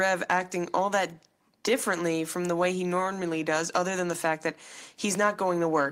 rev acting all that differently from the way he normally does, other than the fact that he's not going to work.